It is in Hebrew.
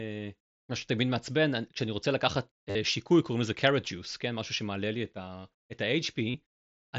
אה, משהו תמיד מעצבן, כשאני רוצה לקחת שיקוי, קוראים לזה carrot juice, כן? משהו שמעלה לי את ה, את ה-HP,